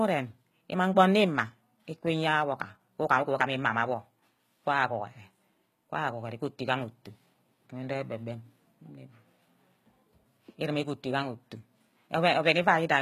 sughuren imang gba onor ima iki yourho-wor, wor ugam ima mme awor. wa aguhure otu igaha otu kebbe nde ebe-bem, irem ke igaha otu oven ivai owi dahi